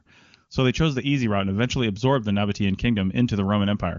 So they chose the easy route and eventually absorbed the Nabatean kingdom into the Roman Empire.